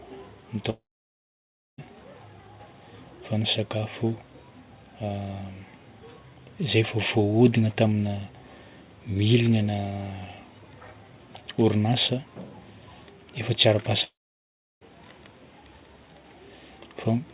mitondra Fa ny sakafo izay efa voahodina tamina milina na orinasa efa tsy ara-pahasalamagna fô